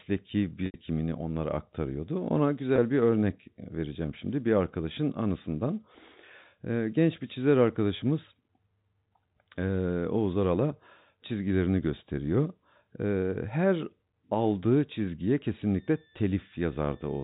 mesleki birikimini onlara aktarıyordu? Ona güzel bir örnek vereceğim şimdi bir arkadaşın anısından. Ee, genç bir çizer arkadaşımız e, Oğuz Aral'a çizgilerini gösteriyor. Ee, her aldığı çizgiye kesinlikle telif yazardı Oğuz